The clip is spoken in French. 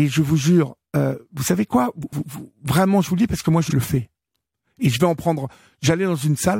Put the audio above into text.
Et je vous jure, vous savez quoi vous, Vraiment, je vous le dis parce que moi, je le fais. Et je vais en prendre. J'allais dans une salle,